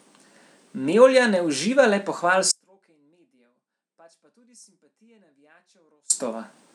Mevlja ne uživa le pohval Rostova.